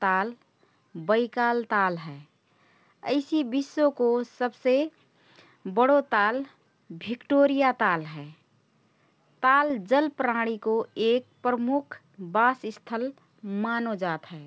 ताल बैकाल ताल हए । ऐसि विश्वको सबसे बडो ताल भिक्टोरिया ताल हए । ताल जल प्राणीको एक प्रमुख बास स्थल मनोजात हए